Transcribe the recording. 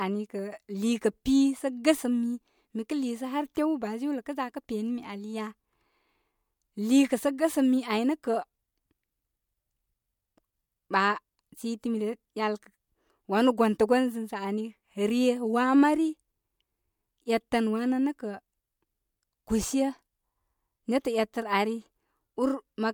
anikə, lii kə' pi sə gəsə mi mikə lii sə har tew baajiwlo kəza sə kə' penimi ali ya? Lii kə sə gəsə mi aynə' kə', ɓa siti mi re'yalkə wanu gontəgon zɨŋsə ani, rye waa mari, etə, wanə nə' kə, kushe, netə ari, ur mə